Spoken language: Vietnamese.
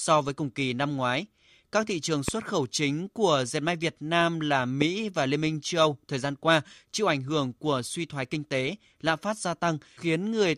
so với cùng kỳ năm ngoái. Các thị trường xuất khẩu chính của dệt may Việt Nam là Mỹ và Liên minh châu Âu thời gian qua chịu ảnh hưởng của suy thoái kinh tế, lạm phát gia tăng khiến người